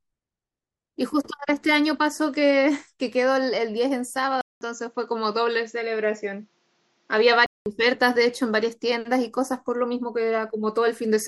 Y justo ahora este año pasó que, que quedó el, el 10 en sábado, entonces fue como doble celebración. Había varias ofertas, de hecho, en varias tiendas y cosas por lo mismo que era como todo el fin de